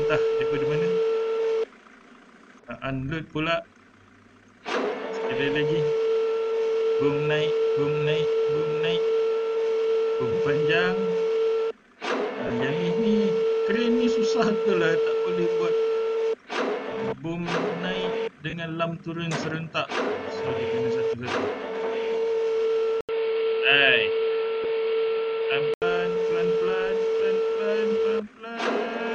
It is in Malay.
entah daripada mana. Uh, unload pula. Sekali lagi. Boom naik, boom naik, boom naik. Boom panjang. Uh, yang ini, crane ni susah tu lah. Tak boleh buat boom naik dengan lam turun serentak. So, I'm pelan, pelan, pelan, pelan, pelan, pelan, pelan.